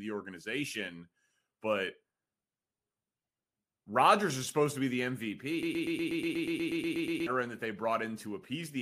the organization. But Rodgers is supposed to be the MVP. veteran that they brought in to appease the